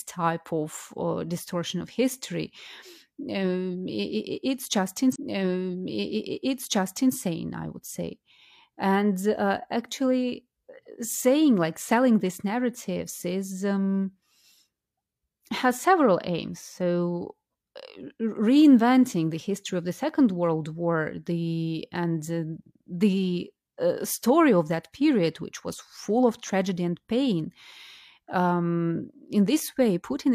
type of uh, distortion of history. Um, it, it's just insane, I would say. And uh, actually, saying like selling these narratives is um, has several aims. So reinventing the history of the Second World War, the and uh, the uh, story of that period, which was full of tragedy and pain. Um, in this way, Putin